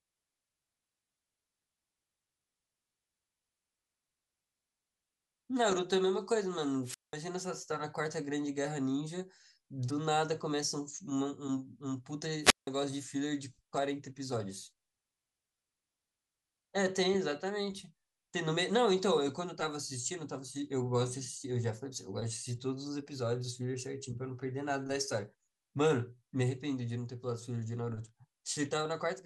Naruto é a mesma coisa, mano. imagina só, você tá na Quarta Grande Guerra Ninja, do nada começa um, f- um, um puta negócio de filler de 40 episódios. É, tem, exatamente. Tem no meio. Não, então, eu quando eu tava assistindo, eu, tava assi- eu gosto de assistir, eu já falei pra você, eu gosto de assistir todos os episódios dos fillers certinho pra não perder nada da história. Mano, me arrependo de não ter pulado os fillers de Naruto. Você tava na quarta